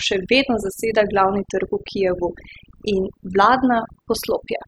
še vedno zaseda glavni trg v Kijevu in vladna poslopja.